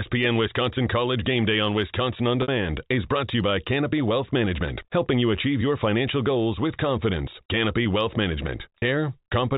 ESPN Wisconsin College Game Day on Wisconsin On Demand is brought to you by Canopy Wealth Management, helping you achieve your financial goals with confidence. Canopy Wealth Management. Care, competence,